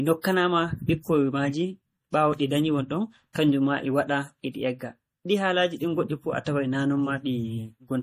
nokkanaama ɓikkoy maaji ɓaawo ɗi ndaƴii wonɗon. Kannjum maa e waɗa ɗi egga. Ɗi'i haalaaji ɗin goɗɗi fuu a taway naa nonmaa ɗi ngontiri,